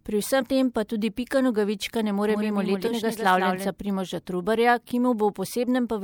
Pri vsem tem pa tudi Pika Nogavička ne more mimo letošnjega slavljenca Primoža Trubarja, ki mu bo v posebnem